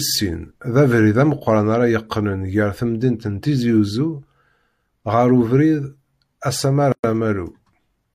sin, d abrid ameqqran ara yeqqnen gar temdint n Tizi Uzzu ɣar ubrid Asammar-Amalu.